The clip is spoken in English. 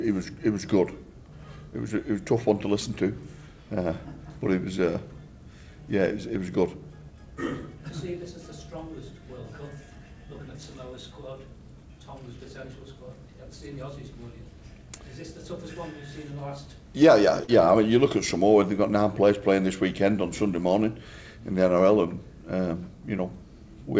it was it was good. It was it was a tough one to listen to, uh, but it was uh, yeah, it was, it was good. I see this is the strongest World Cup. Looking at Samoa's squad, Tonga's potential squad, you have seen the Aussies morning. Is this the toughest one you've seen in the last? Yeah, yeah, yeah. I mean, you look at Samoa; they've got nine players playing this weekend on Sunday morning in the NRL, and um, you know we